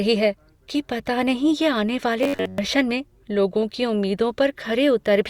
रही है कि पता नहीं ये आने वाले प्रदर्शन में लोगों की उम्मीदों पर खरे उतर